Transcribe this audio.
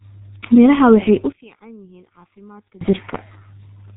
Miraha waxay u fiican yihiin caafimaadka jidhka.